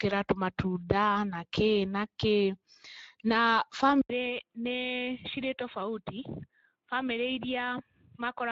tũmatunda na kĩ na kĩ. Na bamĩrĩ nĩ cirĩ tofauti, bamĩrĩ irĩa